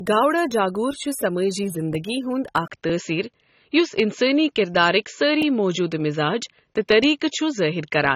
گاؤڈا جاگور چھُ سمٲجی زندگی ہُنٛد اکھ تٲثیٖریُس انسٲنی کِردارٕکۍ سٲری موٗجودٕ مزاج تہٕ طریقہٕ چھُ ظٲہر کران۔